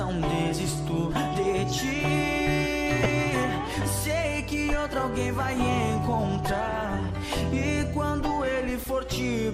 não desisto de ti. Sei que outro alguém vai encontrar, e quando ele for te